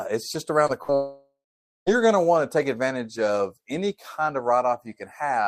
it's just around the corner. you're going to want to take advantage of any kind of write off you can have